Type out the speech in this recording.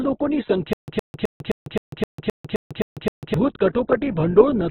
લોકોની સંખ્યાથી મૂળભૂત કટોકટી ભંડોળ